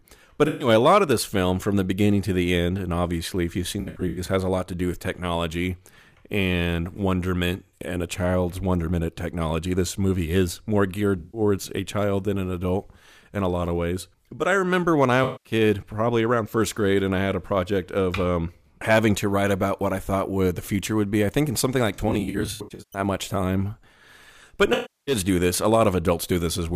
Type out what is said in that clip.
But a lot of this film, from the beginning to the end, and obviously, if you've seen the previous, has a lot to do with technology and wonderment and a child's wonderment at technology. This movie is more geared towards a child than an adult in a lot of ways. But I remember when I kid, probably around first grade, and I had a project of um, having to write about what I thought would the future would be. I think in something like 20 years, which isn't that much time. But kids do this, a lot of adults do this as